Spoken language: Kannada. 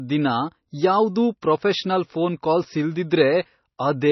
ದಿನ ಯಾವ್ದೂ ಪ್ರೊಫೆಷನಲ್ ಫೋನ್ ಕಾಲ್ಸ್ ಇಲ್ದಿದ್ರೆ ಅದೇ